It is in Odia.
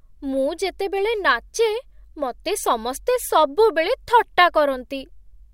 ମୁଁ ଯେତେବେଳେ ନାଚେ ମତେ ସମସ୍ତେ ସବୁବେଳେ ଥଟ୍ଟା କରନ୍ତି ।